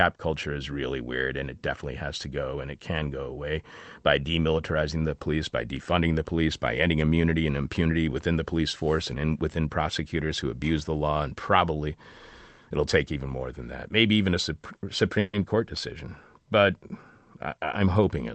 cap culture is really weird and it definitely has to go and it can go away by demilitarizing the police, by defunding the police, by ending immunity and impunity within the police force and in, within prosecutors who abuse the law and probably it'll take even more than that. Maybe even a sup- Supreme Court decision. But I- I'm hoping at